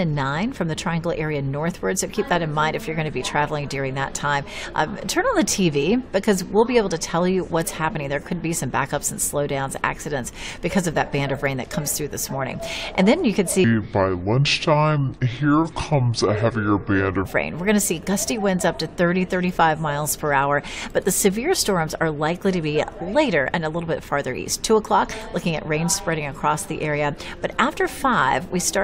and nine from the Triangle area northward. So keep that in mind if you're going to be traveling during that time. Um, turn on the TV because we'll be able to tell you what's happening. There could be some backups and slowdowns, accidents because of that band of rain that comes through this morning. And then you can see by lunchtime, here comes a heavier band of rain. We're going to see gusty winds up to 30, 35 miles per hour, but the severe storms are likely to be later and a little bit farther east. 2 o'clock, looking at rain spreading across the area. But after 5, we start